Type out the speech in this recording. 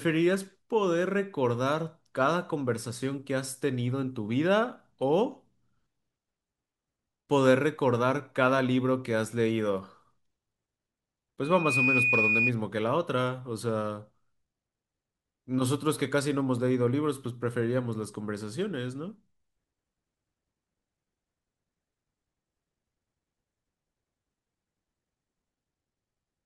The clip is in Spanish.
¿Preferirías poder recordar cada conversación que has tenido en tu vida o poder recordar cada libro que has leído? Pues va más o menos por donde mismo que la otra. O sea, nosotros que casi no hemos leído libros, pues preferiríamos las conversaciones, ¿no?